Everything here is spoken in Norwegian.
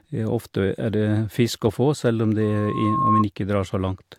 Ofte er det fisk å få selv om det er om en ikke drar så langt.